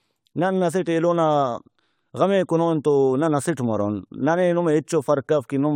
نن اسٹ ایلو نا غمے کُنون تو نن اسٹ مرون ننے نمے ہچو فرق اف کہ نم